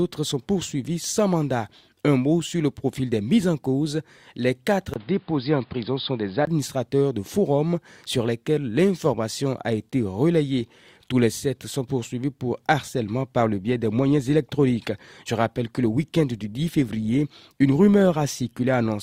autres sont poursuivis sans mandat. Un mot sur le profil des mises en cause. Les quatre déposés en prison sont des administrateurs de forums sur lesquels l'information a été relayée. Tous les sept sont poursuivis pour harcèlement par le biais des moyens électroniques. Je rappelle que le week-end du 10 février, une rumeur a circulé annonçant